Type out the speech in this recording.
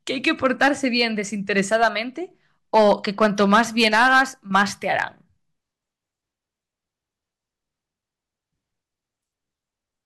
que hay que portarse bien desinteresadamente o que cuanto más bien hagas, más te harán?